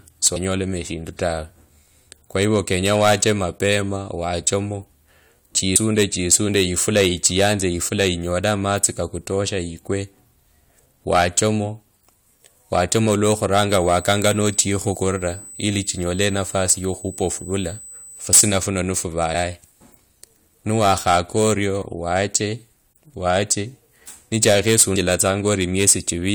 solanyola eshindi tawe, kw hivyo kenya wache mapema wachemo chisunde chisunde ifula ichiyanze ifula onyole amatsi kakutosha ikwe wachomo wachomo lwokhuranga wakanga notikhukura, ilichinyole enafasi yakhupa ofuvula, fusina funo nufuvaya, ni wakhaka orio wache wache nichakhesunda chilatsango ori emwesi tsivili.